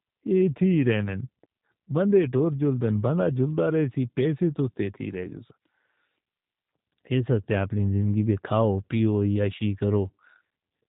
ایہہ تھی رہنے، بندے دور جلدن، بنا جلدرے سی۔ پیسے توں ستے تھی رہیز، ایسا سٹے اپنے زندگی بے کھا ہو پیو یا شی کرو،